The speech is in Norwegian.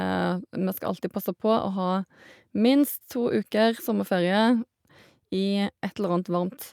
Vi skal alltid passe på å ha minst to uker sommerferie i et eller annet varmt